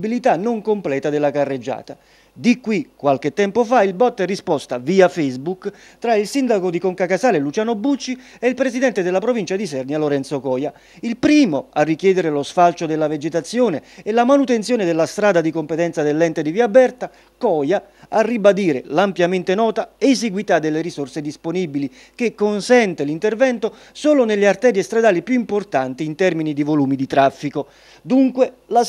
visibilità non completa della carreggiata. Di qui, qualche tempo fa, il bot è risposta via Facebook tra il sindaco di Conca Casale, Luciano Bucci e il presidente della provincia di Sernia Lorenzo Coia. Il primo a richiedere lo sfalcio della vegetazione e la manutenzione della strada di competenza dell'ente di Via Berta, Coia a ribadire l'ampiamente nota esiguità delle risorse disponibili, che consente l'intervento solo nelle arterie stradali più importanti in termini di volumi di traffico. Dunque la